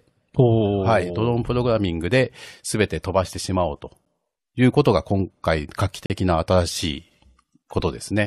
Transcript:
はい、ドローンプログラミングで全て飛ばしてしまおうということが今回画期的な新しいことですね。